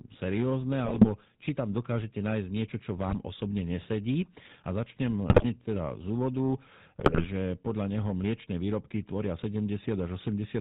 seriózne, alebo či tam dokážete nájsť niečo, čo vám osobne nesedí. A začnem hneď teda z úvodu dôvodu, e, že podľa neho mliečne výrobky tvoria 70 až 80